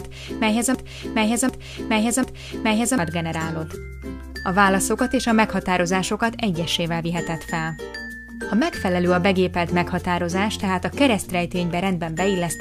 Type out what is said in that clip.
generálod. A válaszokat és a meghatározásokat egyesével viheted fel. A megfelelő a begépelt meghatározás, tehát a keresztrejtényben rendben beilleszthető,